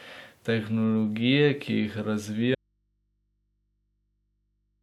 Tehnologije, ki jih razvija,